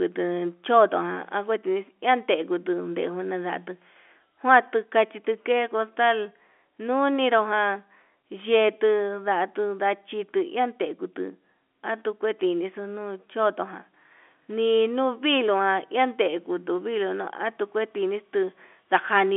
tuu choto atuu kexi iha tejutu ndeku nadatu kuandu kachito ke costal nuniro ján yetuu ndatuu ndachitu ndatetu, atukuenixu nuu chotoján ni nuviluu ján iantekutu no atuu vetinitu ndajanitu